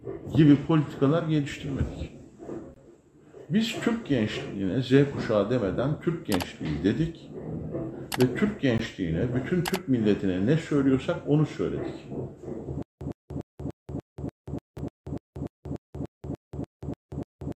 gibi politikalar geliştirmedik. Biz Türk gençliğine Z kuşağı demeden Türk gençliği dedik ve Türk gençliğine, bütün Türk milletine ne söylüyorsak onu söyledik.